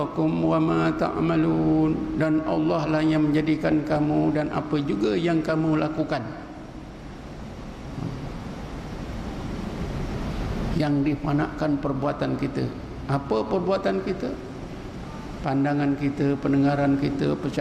khalaqakum wa ma taamalun dan Allah lah yang menjadikan kamu dan apa juga yang kamu lakukan yang dipanakkan perbuatan kita apa perbuatan kita pandangan kita pendengaran kita